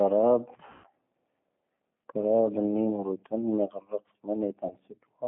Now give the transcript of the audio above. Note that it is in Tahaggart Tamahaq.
ⴽⴰⵔⴰⴷ. ⴽⴰⵔⴰⴷⵓⵏ ⵏⵉⵎ ⵔoⵜⵓⵏ ⵎⴻⴳⵔⵔⴰⵇ ⵎⴰⵏⴻⵜ ⵙⵉⵜⵡⴰⴽ.